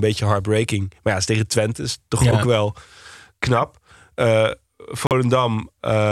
beetje heartbreaking. Maar ja, is tegen Twente is toch ook wel knap. Uh, Volendam